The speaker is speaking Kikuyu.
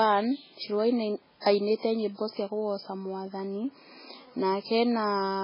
Anne. Shirũ Anne ainĩte nyĩmbo cia kũgoca mwathani. Na hena